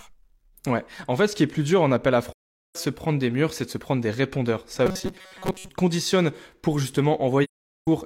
Ouais. En fait, ce qui est plus dur en appel à froid, se prendre des murs, c'est de se prendre des répondeurs. Ça aussi. Quand tu te conditionnes pour justement envoyer discours,